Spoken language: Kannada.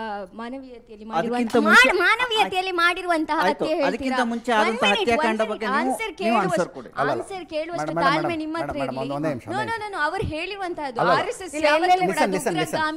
ಮಾನವೀಯತೆಯಲ್ಲಿ ಮಾನವೀಯತೆಯಲ್ಲಿ ಮಾಡಿರುವಂತಹ ಹತ್ಯೆ ಆನ್ಸರ್ ಆನ್ಸರ್ ಕೇಳುವಷ್ಟು ತಾಳ್ಮೆ ನಿಮ್ಮ ಹತ್ರ ಇರಲಿ ನೋ ನೋ ನೋ ಅವರು ಹೇಳಿರುವಂತಹದ್ದು ಆರ್ ಎಸ್ ಎಸ್